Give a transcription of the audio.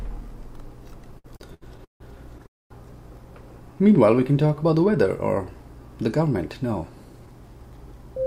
Meanwhile, we can talk about the weather or the government. No.